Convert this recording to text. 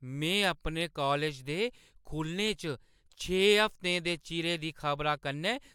में अपने कालज दे खु'लने च छे हफ्तें दे चिरै दी खबरा कन्नै